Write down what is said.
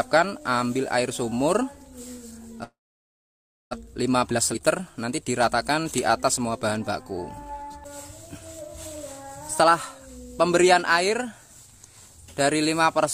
disiapkan ambil air sumur 15 liter nanti diratakan di atas semua bahan baku setelah pemberian air dari